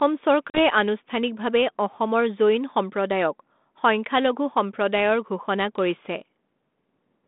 চৰকাৰে আনুষ্ঠানিকভাৱে অসমৰ জৈন সম্প্ৰদায়ক সংখ্যালঘু সম্প্ৰদায়ৰ ঘোষণা কৰিছে।